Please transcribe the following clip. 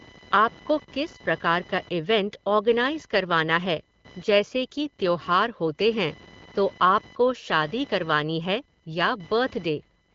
आपको किस प्रकार का ईवेंट ऑर्गनाइज़ करवाना है, जैसे कि त्यौहार होते हैं, तो आपको शादी करवानी है या बर्थडे,